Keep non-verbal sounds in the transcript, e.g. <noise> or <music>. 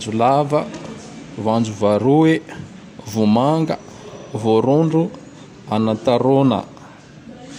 <noise> lava, <noise> voanjo <noise> varoy, <noise> vomanga, <noise> voarondro, <noise> anantarona. <noise>